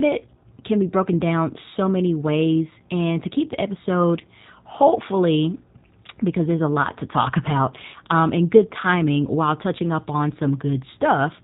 can be broken down so many ways. And to keep the episode hopefully because there's a lot to talk about um, and good timing while touching up on some good stuff.